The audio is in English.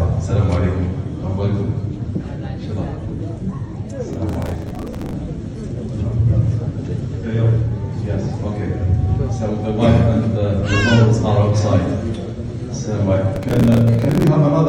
Assalamu alaikum. And welcome. Yes, okay. So the wife and the, the models are outside. So uh, can, uh, can we have another